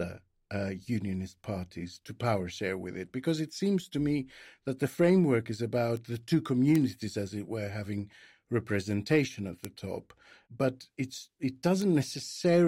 uh, unionist parties to power share with it? Because it seems to me that the framework is about the two communities, as it were, having representation at the top, but it's it doesn't necessarily